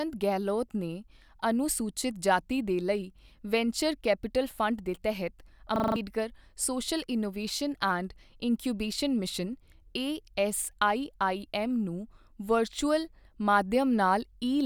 ਗਹਿਲੋਤ ਨੇ ਅਨੁਸੂਚਿਤ ਜਾਤੀ ਦੇ ਲਈ ਵੈਂਚਰ ਕੈਪੀਟਲ ਫ਼ੰਡ ਦੇ ਤਹਿਤ Ambedkar social innovation and incubation mission ASIIM ਨੂੰ ਵਰਚੁਅਲ ਮਾਧਿਅਮ ਨਾਲ ਈ